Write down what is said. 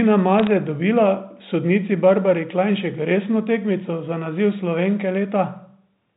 Tina Maze dobila v sodnici Barbari Klajnšek resno tekmico za naziv Slovenke leta?